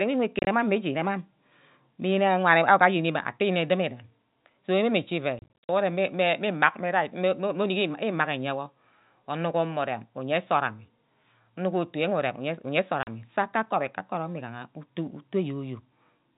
uweni-ki-irem amin, yene ayemi- mme atteh mmme demi ire, so mma-mme ichi ivai, sughuren mme imark mme right mme orniggi imag iye wor onor gune-mme urem uye nsort amme, nnuck otu wor nnurem iye nsort ame sa kake orock, kake orock mme igaha utu oyo-yo,